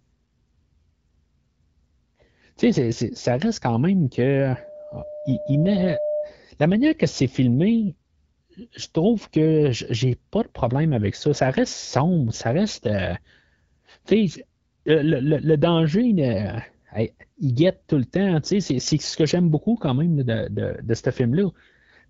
Tu sais, ça reste quand même que. Ah, il, met. La manière que c'est filmé, je trouve que j'ai pas de problème avec ça. Ça reste sombre, ça reste. Euh, tu sais, le, danger. il guette tout le temps. tu sais C'est ce que j'aime beaucoup quand même de, ce film-là.